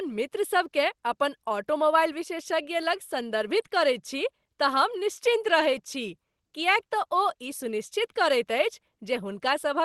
मित्रसभकेँ अपन ऑटोमोबाइल विशेषज्ञ लग सन्दर्भित करैत छी तँ हम निश्चिन्त रहैत छी किएक तँ ओ ई सुनिश्चित करैत अछि जे हुनका सभक